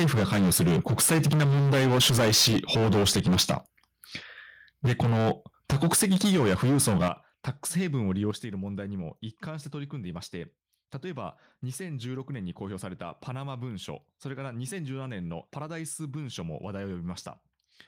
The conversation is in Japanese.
府が関与する国際的な問題を取材し、報道してきました。で、この多国籍企業や富裕層がタックスヘイブンを利用している問題にも一貫して取り組んでいまして、例えば2016年に公表されたパナマ文書、それから2017年のパラダイス文書も話題を呼びました。